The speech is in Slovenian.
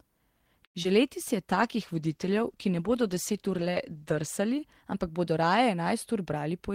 Želeti si je takih voditeljev, ki ne bodo deset ur le drsali, ampak bodo raje enajst ur brali